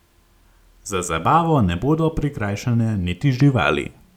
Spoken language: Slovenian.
Za zabavo ne bodo prikrajšane niti živali.